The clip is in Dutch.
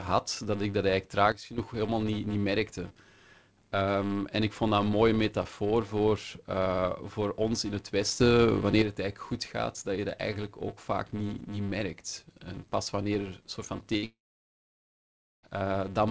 had, dat ik dat eigenlijk tragisch genoeg helemaal niet, niet merkte. Ehm, en ik vond dat een mooie metafoor voor, voor ons in het Westen, wanneer het eigenlijk goed gaat, dat je dat eigenlijk ook vaak niet, niet merkt. En pas wanneer er een soort van tegenslag eh, dan,